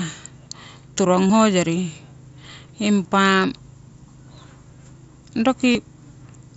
turong hoyori. Impa roki